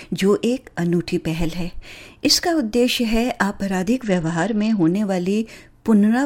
जो एक अनूठी पहल है इसका उद्देश्य है आपराधिक व्यवहार में होने वाली